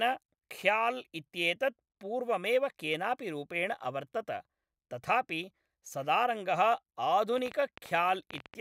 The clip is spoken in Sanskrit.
ख़्याल् इत्येतत् पूर्वमेव केनापि रूपेण अवर्तत, तथापि सदारङ्गः आधुनिकख़्याल्